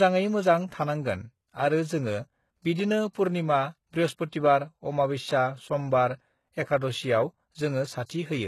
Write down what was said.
मोजाङै मोजां थानांगोन आरो जोङो बिदिनो पुर्निमा बृहष्पतिबार अमाबस्या समबार एखाद'सियाव जोङो साथि होयो